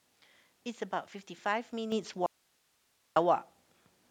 it's about fifty five minutes' walk Biawak